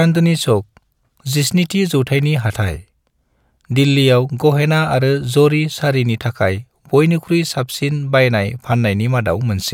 चांदनी चौक, 17थि जौथायनि हाथाय, दिल्लीयाव गहेना आरो जरी साड़िनि थाखाय बयनिख्रुइ साबसिन बायनाय-फाननायनि मादाव मोनसे।